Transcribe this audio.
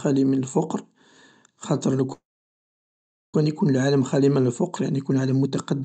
خالي من الفقر خاطر لوكان يكون العالم خال من الفقر يعني يكون عالم متقدم